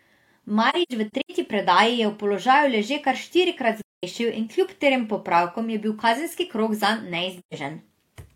Marič v tretji predaji je v položaju leže kar štirikrat zgrešil in kljub trem popravkom je bil kazenski krog zanj neizbežen.